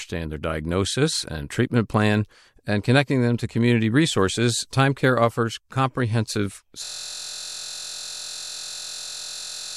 understand their diagnosis and treatment plan, and connecting them to community resources, ThymeCare offers comprehensive